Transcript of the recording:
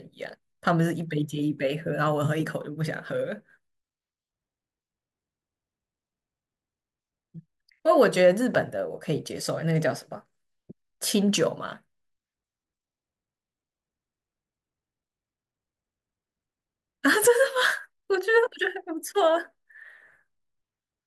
一样，他们是一杯接一杯喝，然后我喝一口就不想喝了。不过我觉得日本的我可以接受，那个叫什么清酒嘛？啊，真的吗？我觉得我觉得还不错啊。